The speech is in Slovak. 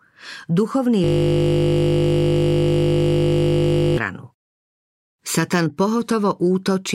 duchovní stranu. Satan pohotovo útočil